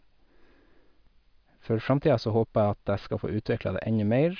For framtida så håper jeg at jeg skal få utvikla det ennå mer.